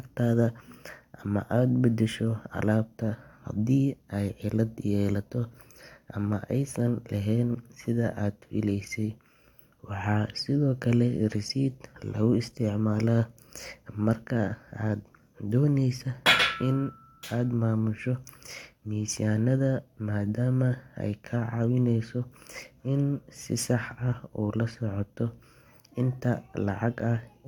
lacagtaada ama aad beddesho alaabta haddii ay cillad yeelato ama aysan ahayn sida aad filaysay. Waxaa sidoo kale receipt lagu isticmaalaa marka aad doonayso in aad maamusho miisaaniyaddaada, maadaama ay kaa caawinayso in aad si sax ah u la socoto inta lacag ah